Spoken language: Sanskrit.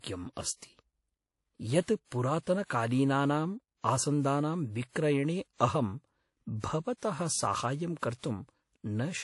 अस्ति यत् पुरातनकालीनानां आसन्दानां विक्रयणे अहं भवतः साहाय्यं कर्तुं न